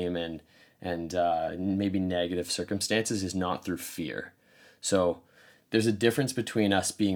and and uh, maybe negative circumstances is not through fear. So there's a difference between us being